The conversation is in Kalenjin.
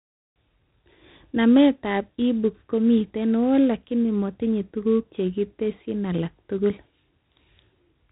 Nametab Ebooks komiten alakini matinye tuguk chekitesyi alak tugul